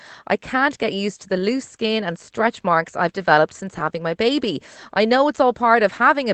I can't get used to the loose skin and stretch marks I've developed since having my baby. I know it's all part of having a